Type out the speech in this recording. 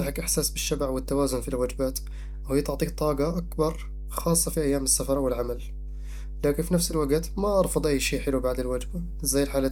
إحساس بالشبع والتوازن في الوجبات، وهي تعطيك طاقة أكبر خاصة في أيام السفر أو العمل لكن في نفس الوقت، ما أرفض أكل شيء حلو بعد الوجبة، زي الحلا